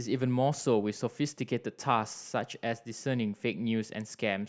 is even more so with sophisticated tasks such as discerning fake news and scams